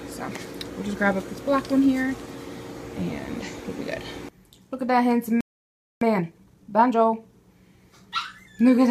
So, we'll just grab up this black one here, and we'll be good. Look at that handsome man. Banjo. Look at that